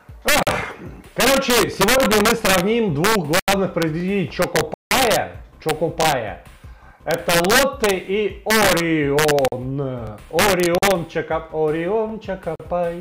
Ах. Короче, сегодня мы сравним двух главных произведений Чокопая, Чокопая это Лотте и Орион. Орион, Чака... Орион Чакапай.